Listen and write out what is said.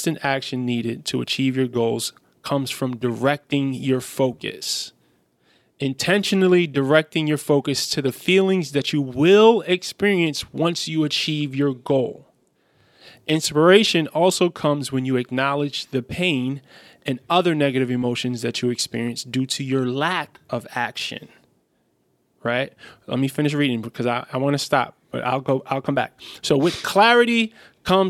action needed to achieve your goals comes from directing your focus. Intentionally directing your focus to the feelings that you will experience once you achieve your goal. Inspiration also comes when you acknowledge the pain and other negative emotions that you experience due to your lack of action. Right? Let me finish reading because I, I want to stop, but I'll go I'll come back. So with clarity, comes